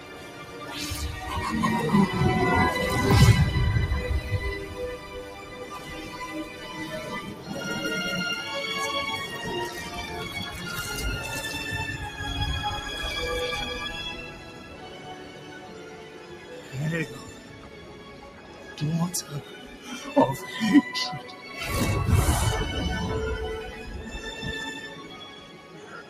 monster of hatred.